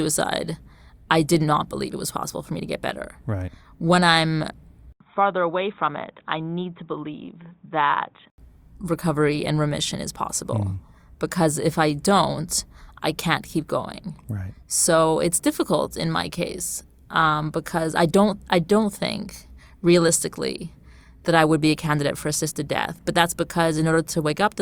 suicide, I did not believe it was possible for me to get better. Right. When I'm farther away from it, I need to believe that recovery and remission is possible. Mm. Because if I don't, I can't keep going. Right. So it's difficult in my case um, because I don't I don't think realistically that I would be a candidate for assisted death. But that's because in order to wake up